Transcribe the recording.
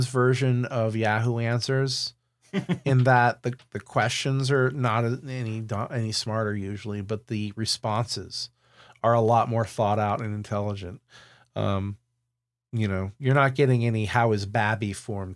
version of Yahoo Answers. in that the, the questions are not any any smarter usually, but the responses are a lot more thought out and intelligent. Um, you know, you're not getting any "How is Babby formed?"